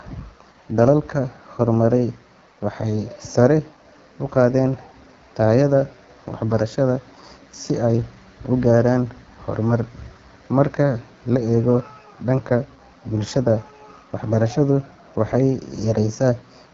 Dalalka hormaray waxay sare u qaadeen tayada waxbarashada si ay u gaaraan horumar. Marka la eego dhanka bulshada, waxbarashadu waxay yareysaa